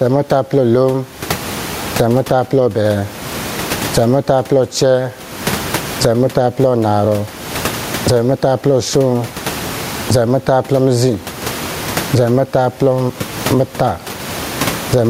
zabɛ muta plɔ lon, zabɛ muta plɔ abɛɛ, zabɛ muta plɔ acɛɛ, zabɛ muta plɔ anarɔ, zabɛ muta plɔ asoo, zabɛ muta plɔ mizi, zabɛ muta plɔ muta, zabɛ